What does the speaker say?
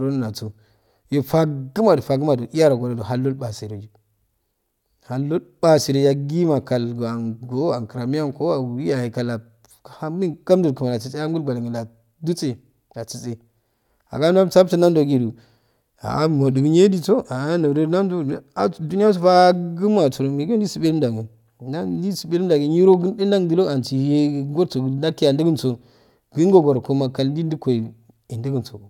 ilhunaso iyo faguka fagukado iyarogodo halldo ilpase do yuk halddo ilpase do yagima kal ndangwa ngo kiramiyanko wiyakal ahamen gamddu kmani atsitse angol gwannengun adiso atsite amma ndamsafttun nando gi ahh modigi nyeyo jiso ahh ndo dodo nando noyo ahh duniyaso fagumaasuro migogu mendamo misdogi menda mo nirogi kun eehh ndawdudo ansiyehgu ndatteh yadnguniso kuh ngongora ndidu kwali edugumsso.